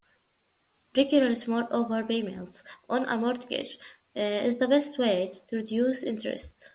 Regular small overpayment's on a mortgage is the best way to reduce interest.